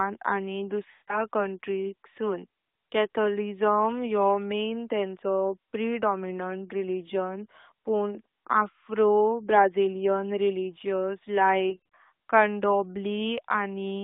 आणि दुसऱ्या कंट्रीन सून। कॅथोलिसिझम योह मेन तेंचो प्रेडोमिनंट रेलिजन, पण Afro Brazilian religions like Candomble and